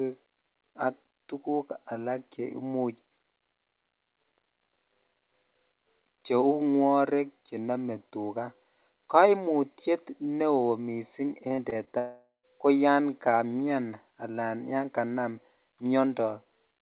ak tukuk alak cheimuch cheuu ngworek chenome tukaa, koimutiet neoo mising en teta ko yoon kamian alaan yoon kanam miondo